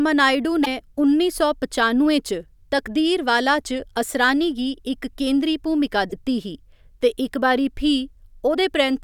रामानायडू ने उन्नी सौ पचानुए च 'तकदीरवाला' च असरानी गी इक केंद्री भूमिका दित्ती ही ते इक बारी फ्ही ओह्‌‌‌दे परैंत्त